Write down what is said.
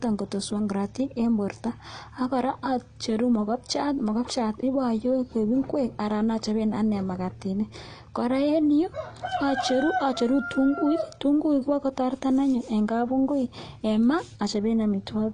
koteswon korotik eng borto ak kora acheru mokopchiat, makpchiat ipoyoi koek ingwek anan achope ane makatinik. Kora, eng yu acheru kitunguuik, kitunguuik kokotoreti anyun eng kapunguinyun eng maa achopen amitwokik.